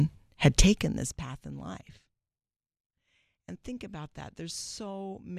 had taken this path in life. And think about that. There's so